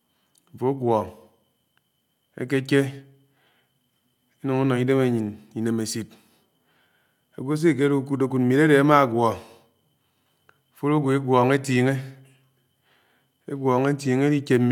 afo àguọ àhéché ányung ánọ idem anyin inémésit. Agwo séakéhi ùkúdèkúd mmilé adé amã àguõ afúló ágwo eñwọnọ etinge, ènwọnọ ètínge èliché